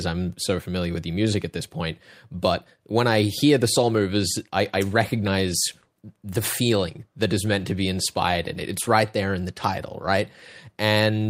I'm so familiar with your music at this point. But when I hear the Soul Movers, I, I recognize the feeling that is meant to be inspired in it. It's right there in the title, right? And